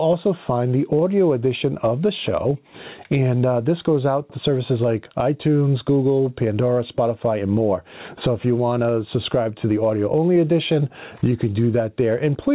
also find the audio edition of the show. And uh, this goes out to services like iTunes, Google, Pandora, Spotify, and more. So if you want to subscribe to the audio only edition, you can do that there. And